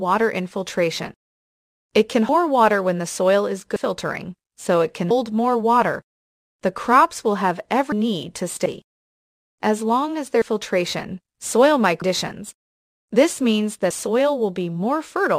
water infiltration. It can more water when the soil is good filtering, so it can hold more water, the crops will have everything need to stay healthy. As long as there filtration, soil microbes conditions. This means that soil will be more fertile